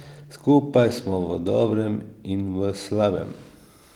Skupaj smo v dobrem in v slabem.